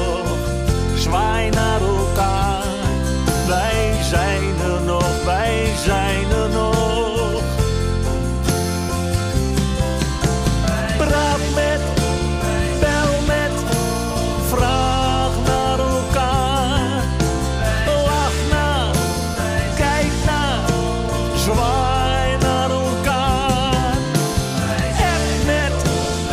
Weihnachten.